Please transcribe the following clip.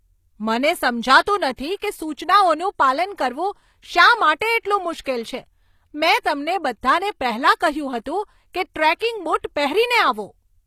મને સમજાતું નથી કે સૂચનાઓનું પાલન કરવું શા માટે એટલું મુશ્કેલ છે. મેં તમને બધાને પહેલાં કહ્યું હતું કે ટ્રેકિંગ બૂટ પહેરીને આવો.